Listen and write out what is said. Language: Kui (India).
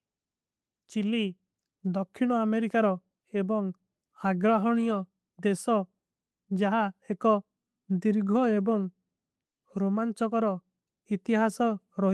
ଚିଲୀ ଦକ୍ଷିନୋ ଅମେରିକାରୋ ଏବଂଗ ଆଗ୍ରାହଣିଯୋ ଦେଶୋ। ଜହା ଏକ ଦିର୍ଗୋ ଏବଂଗ ରୋମାନ୍ଚକରୋ ଇତିହାସୋ